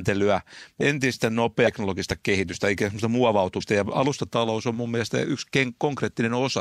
sääntelyä, entistä nopeampaa teknologista kehitystä, ikään kuin muovautumiskykyistä ja alustatalous on mun mielestä yksi kenkko konkreettinen osa